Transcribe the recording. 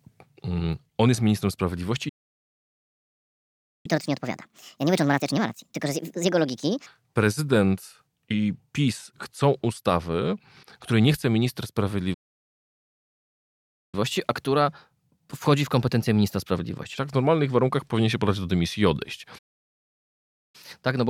Mm, on jest ministrem sprawiedliwości i teoretycznie odpowiada. Ja nie wiem, czy on ma rację, czy nie ma racji. Tylko, że z, jego logiki prezydent i PiS chcą ustawy, której nie chce minister sprawiedliwości, a która wchodzi w kompetencje ministra sprawiedliwości. Tak, w normalnych warunkach powinien się podać do dymisji i odejść. Tak, no bo